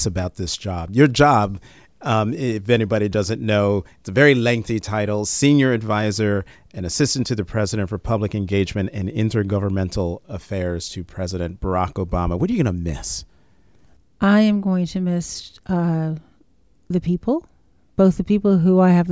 about this job? Your job, um, if anybody doesn't know, it's a very lengthy title Senior Advisor and Assistant to the President for Public Engagement and Intergovernmental Affairs to President Barack Obama. What are you going to miss? I am going to miss uh, the people both the people who I have the